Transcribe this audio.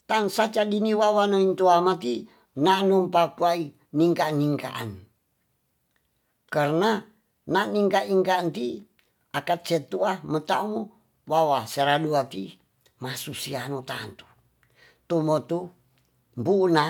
Tan saca dini wawan neng tuama ti nanu pakwai ningka-ningkaan karna nang ingka-ingka nti akat cetua metaumu wawa serandua ti masusianu tantu tumo tu buna